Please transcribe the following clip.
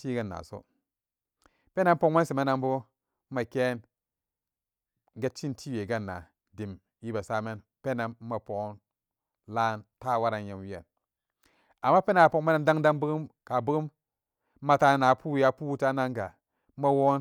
tiwe gannaso penan pokman seman ranbo maken geshshin tiwe ganna jim wibe saman penan mo pogan laan ta waran nyem wiyan amma penan a pokmanan dangdang pberenpberen ka bogum matanan na puwe apuwuta nanga mawugan